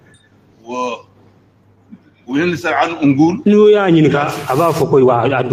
و وين نسأل عن نقول. نو يا نينكا أبا فكوي وا